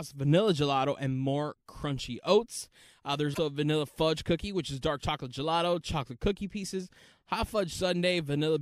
vanilla gelato, and more crunchy oats. Uh, there's also a vanilla fudge cookie, which is dark chocolate gelato, chocolate cookie pieces, hot fudge sundae, vanilla